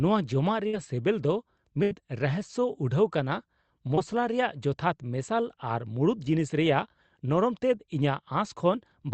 ᱱᱚᱶᱟ ᱡᱚᱢᱟᱜ ᱨᱮᱭᱟᱜ ᱥᱮᱵᱮᱞ ᱫᱚ ᱢᱤᱫ ᱨᱚᱦᱚᱥᱭᱚ ᱩᱰᱷᱟᱹᱣ ᱠᱟᱱᱟ; ᱢᱚᱥᱞᱟ ᱨᱮᱭᱟᱜ ᱡᱚᱛᱷᱟᱛ ᱢᱮᱥᱟᱞ ᱟᱨ ᱢᱩᱲᱩᱫ ᱡᱤᱱᱤᱥ ᱨᱮᱭᱟᱜ ᱱᱚᱨᱚᱢᱛᱮᱫ ᱤᱧᱟᱹᱜ ᱟᱥ ᱠᱷᱚᱱ